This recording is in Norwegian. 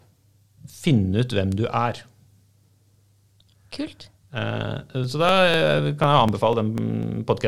Finn ut hvem du er. Kult. Uh, så da kan jeg anbefale den podkasten